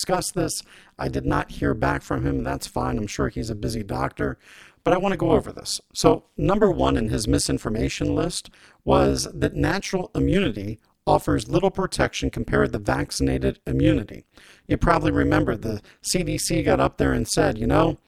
discuss this. I did not hear back from him. That's fine. I'm sure he's a busy doctor, but I want to go over this. So, number one in his misinformation list was that natural immunity offers little protection compared to vaccinated immunity. You probably remember the CDC got up there and said, you know,